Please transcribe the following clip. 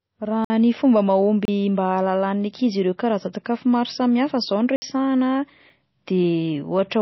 Raha ny fomba mahomby mba ahalalan'ny ankizy ireo karazan-tsakafo maro samihafa zao no resahana de ohatra